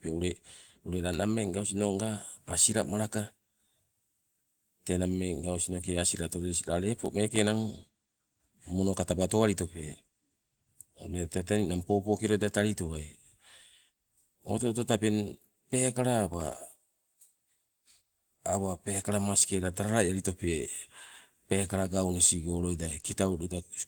ule la nammee osinonga asila malaka. Tee nammoenga osinoke asila otolelu las la lepo meeke enang monoka taba otowali tope ule tete ninang popoke loida talitowai. Oto oto tabeng peekala awa, awa peekala maskela talala elitope, peekala gaunisigo loida, kitau loida